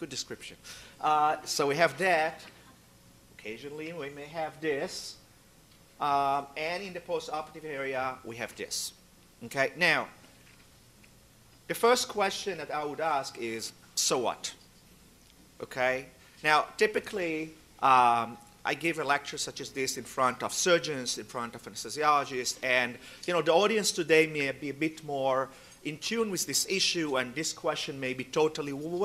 Good description. Uh, so we have that. Occasionally we may have this. Um, and in the postoperative area, we have this. Okay, now, the first question that I would ask is, so what? Okay, now typically, um, I give a lecture such as this in front of surgeons, in front of anesthesiologists, and you know the audience today may be a bit more in tune with this issue, and this question may be totally, well, what